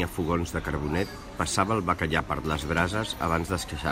fogons de carbonet, passava el bacallà per les brases abans d'esqueixar-lo.